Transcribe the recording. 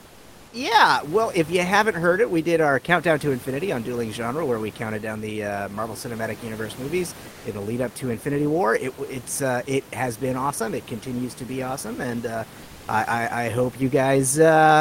Yeah, well, if you haven't heard it, we did our countdown to infinity on Dueling Genre, where we counted down the uh, Marvel Cinematic Universe movies in the lead up to Infinity War. It, it's uh, it has been awesome. It continues to be awesome, and uh, I, I, I, hope you guys uh,